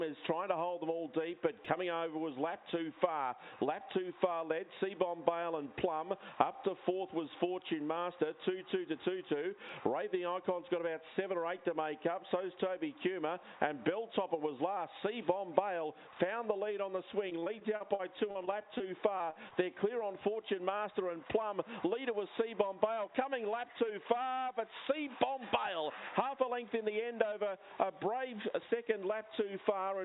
is trying to hold them all deep, but coming over was Lap Too Far. Lap Too Far led, Seabomb Bale and Plum. Up to fourth was Fortune Master, 2-2 to 2-2. Raving Icon's got about seven or eight to make up, so's Toby Kuma, and Belltopper was last. Seabomb Bale found the lead on the swing, leads out by two on Lap Too Far. They're clear on Fortune Master and Plum. Leader was Seabomb Bale, coming Lap Too Far, but Seabomb Bale, half a length in the end over a, a brave second Lap Too Far,